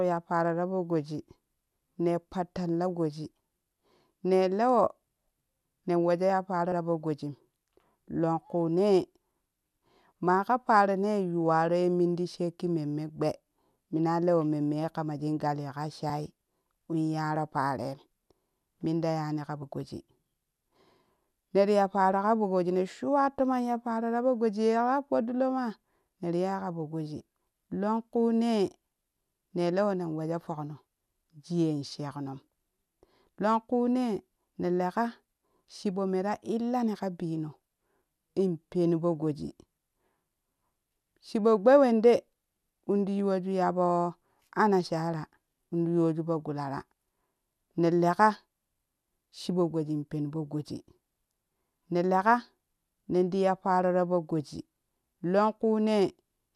ya paro ta po goji nei pattanlaa goji nei lowo nen wojo ya parora poo gojim lonkune maƙa parone yuwaroi ye minti shekki memme gbee mina lowo mimme ye kama shan gali ƙa shai in yaro paroim men da yani ƙa po goji neri ya paro ka poo goji ne shuwa tomon ya paroo ƙa poo goji ye ka paɗɗilomaa neri yai ka poo goji lonkune ne lowo nen wojo pooknom jiyen seknom lonkune ne leka chiɓo mera illani ƙa bino in penpoo goji chiɓo gbee wende indi yiwoju ya poo ana shara inti yoju po gutara ne loƙa chiɓo gojin penpo goji ne leƙa nenti ya para rapo goji lonkune